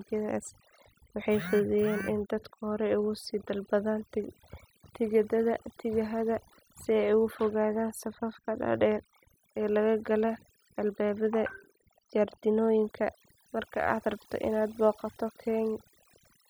adeegyadaas waxay fududeeyaan in dadku horay uga sii dalbadaan tigidhada si ay uga fogaadaan safafka dhaadheer ee laga gala albaabada jardiinooyinka marka aad rabto inaad booqato keyn